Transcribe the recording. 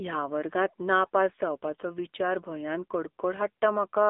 ह्या वर्गांत नापास जावपाचो विचार भंयान कडकड हाडटा म्हाका.